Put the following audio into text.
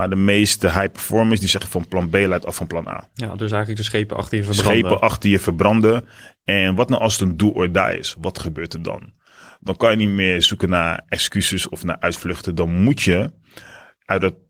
de meeste high performers die zeggen van plan B leidt af van plan A. Ja, dus eigenlijk de schepen achter je verbranden. Schepen achter je verbranden. En wat nou als het een do or is? Wat gebeurt er dan? Dan kan je niet meer zoeken naar excuses of naar uitvluchten. Dan moet je uit het,